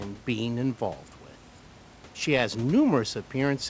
being involved with. She has numerous appearances